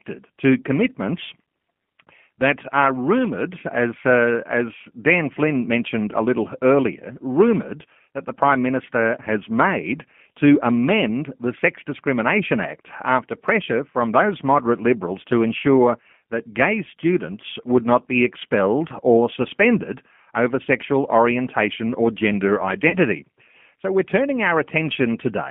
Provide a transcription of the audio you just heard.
to commitments that are rumoured, as uh, as Dan Flynn mentioned a little earlier, rumoured that the Prime Minister has made to amend the Sex Discrimination Act after pressure from those moderate Liberals to ensure that gay students would not be expelled or suspended over sexual orientation or gender identity. So, we're turning our attention today